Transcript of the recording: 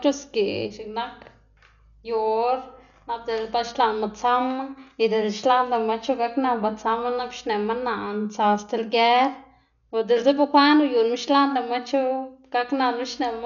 c̲h̲usgeꞌ x̱iꞌk nak yu or nap dela ba xlaꞌnma tsama y dila xlaꞌndama chu gaknan ba tsama nap xneꞌma naꞌ nëꞌná tsa stib lger o diꞌltse bukwaꞌn uyuꞌnnma xlaꞌndama chu gaknanu xneꞌma